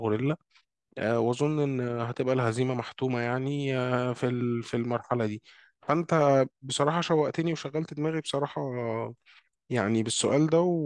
الغوريلا أه، وأظن إن هتبقى الهزيمة محتومة يعني أه، في ال- في المرحلة دي فأنت بصراحة شوقتني وشغلت دماغي بصراحة يعني بالسؤال ده